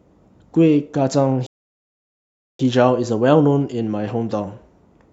Kueh Kacang Hijau IS A Well known in My Hometown